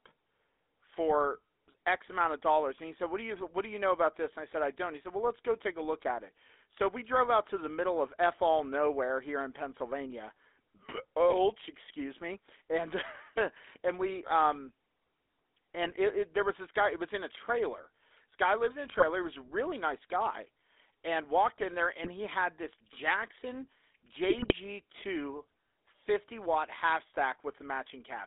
for X amount of dollars. And he said, What do you what do you know about this? And I said, I don't. He said, Well, let's go take a look at it. So we drove out to the middle of F all nowhere here in Pennsylvania. Olch, excuse me. And and we um and it, it, there was this guy, it was in a trailer. This guy lived in a trailer, he was a really nice guy, and walked in there and he had this Jackson JG2 50 watt half stack with the matching cabinet.